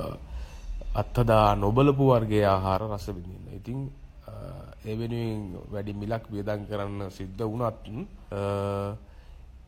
අත්හදා නොබලපු වර්ගයේ ආහාර රස විදින්න. ඉතින් ඒ වෙනුවෙන් වැඩි මිළක් වියදම් කරන්න සිද්ධ වුණත්